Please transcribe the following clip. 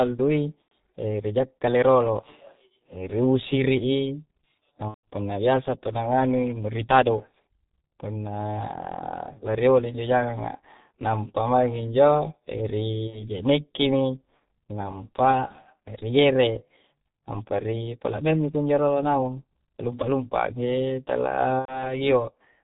palluyi rejakka relolo reisu rei'i na nampungya biasa ponangani ni rittado. Ponna ra liole injo janga. Nampa mae injo eri jenne' ki ngampa riyere nampari palabembe konjoro no nau ta lumpa-lumpa tallaa iyo